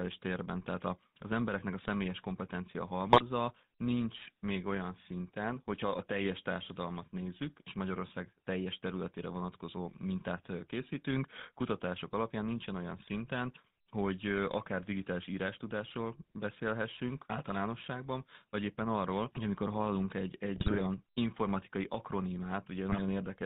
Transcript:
térben, tehát a, az embereknek a személyes kompetencia halmazza nincs még olyan szinten, hogyha a teljes társadalmat nézzük, és Magyarország teljes területére vonatkozó mintát készítünk, kutatások alapján nincsen olyan szinten, hogy akár digitális írástudásról beszélhessünk általánosságban, vagy éppen arról, hogy amikor hallunk egy, egy olyan informatikai akronimát, ugye nagyon érdekes